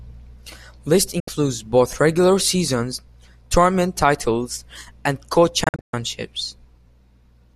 List includes both regular-season, tournament titles, and co-championships.